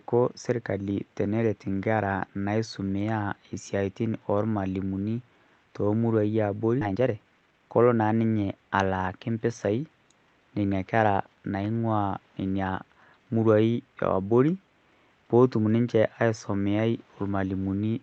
neiko sirkali neiko teneret nkera naisumiyaa e siayatin oormalimuni too muruai ee eabori enshere kolo naa ninye alaaki mpisai nenia kera naingua inia muruai e aborii peetum ninshe aisomeyai e lmaalumoni